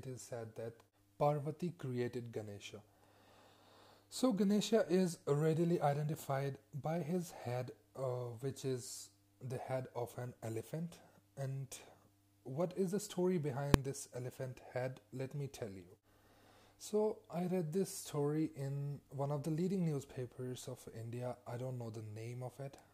is said that Parvati created Ganesha. So, Ganesha is readily identified by his head, uh, which is the head of an elephant. And what is the story behind this elephant head? Let me tell you. So, I read this story in one of the leading newspapers of India. I don't know the name of it,